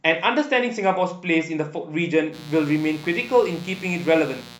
and understanding Singapore's place in the region will remain critical in keeping relevant